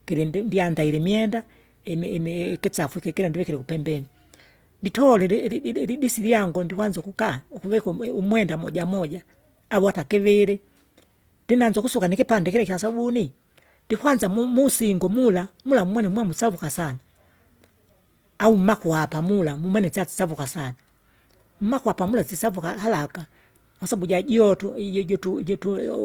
kirindindyaile imwenda, imi- imi- ikisafu kikira ndivikire kupembeni. Nitole ili- ili- ilidisi lyangu ndikwanza ukukaa, ukuvika umwi- umwenda moja moja, au ata kiviri, ndinanza ukusuka nikipande kira ikyasabauni, ndikwanza mumusingo mula, mula mwene mwevusavuka sana, au mmakwapa mula mumwene syasisavuka sana, mmakwapa mula sisavuka haraka, kwasabu jajoto, ijoju jitu